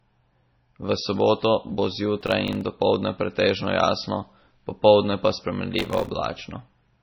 V soboto bo zjutraj in dopoldne pretežno jasno, popoldne pa spremenljivo oblačno.